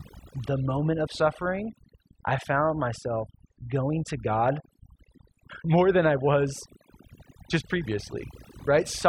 the moment of suffering, I found myself going to God more than I was just previously, right?